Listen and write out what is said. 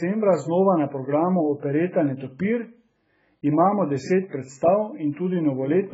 decembra znova na programu opereta Netopir, imamo deset predstav in tudi novoletno